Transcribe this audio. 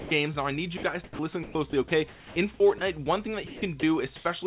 of games. Now, I need you guys to listen closely, okay? In Fortnite, one thing that you can do, especially